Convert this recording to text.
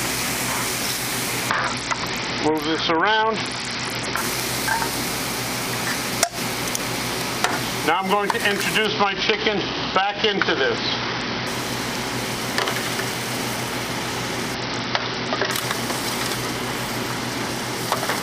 Move this around. Now I'm going to introduce my chicken back into this.